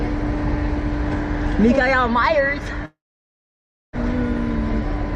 Michael Myers.